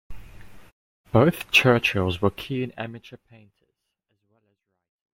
Both Churchills were keen amateur painters, as well as writers.